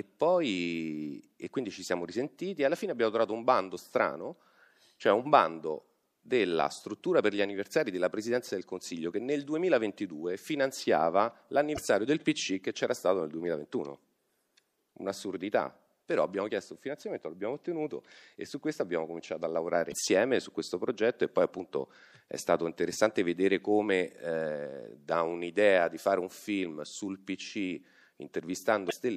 poi e quindi ci siamo risentiti. Alla fine abbiamo trovato un bando strano, cioè un bando della struttura per gli anniversari della Presidenza del Consiglio che nel 2022 finanziava l'anniversario del PC che c'era stato nel 2021. Un'assurdità, però abbiamo chiesto un finanziamento, l'abbiamo ottenuto e su questo abbiamo cominciato a lavorare insieme su questo progetto e poi appunto è stato interessante vedere come eh, da un'idea di fare un film sul PC intervistando Castellina,